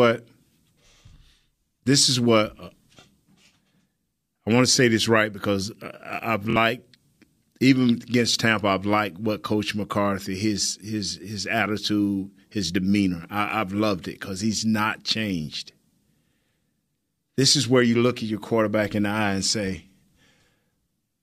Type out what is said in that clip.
what this is what uh, I want to say this right because uh, I've liked even against Tampa, I've liked what Coach McCarthy his his his attitude, his demeanor. I, have loved it because he's not changed. This is where you look at your quarterback in the eye and say,